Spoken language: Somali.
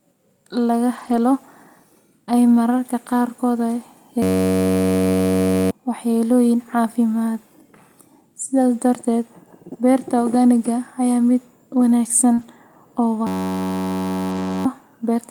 laga helo ay mararka qaarkood waxyeellooyin caafimaad. Sidaas darteed, berta ogaaniga ayaa ah mid wanaagsan oo berta